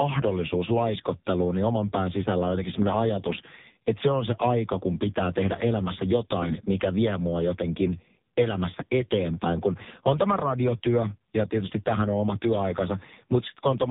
mahdollisuus laiskotteluun, niin oman pään sisällä on jotenkin semmoinen ajatus, että se on se aika, kun pitää tehdä elämässä jotain, mikä vie mua jotenkin elämässä eteenpäin, kun on tämä radiotyö ja tietysti tähän on oma työaikansa, mutta sitten kun on